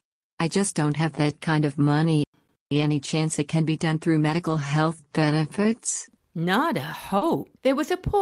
I just don't have that kind of money. Any chance it can be done through medical health benefits? Not a hope. There was a pause